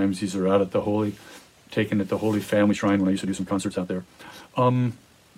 these are out at the Holy, taken at the Holy Family Shrine when I used to do some concerts out there. Um,